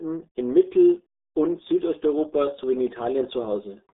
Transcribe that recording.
in Mittel- und Südosteuropa, sowie in Italien zuhause.